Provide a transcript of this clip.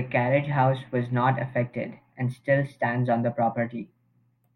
carriage house was not affected, and still stands on the property.